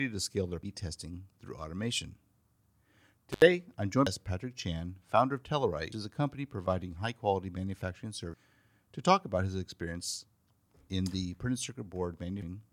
to scale their PCB testing through automation. Today, I'm joined guest, Patrick Chan, founder of Tellarite, is a company providing high quality manufacturing services, to talk about his experience in the printed circuit board manufacturing,